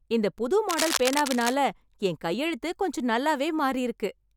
இந்த புது மாடல் பேனாவினால என் கையெழுத்து கொஞ்சம் நல்லாவே மாறியிருக்கு.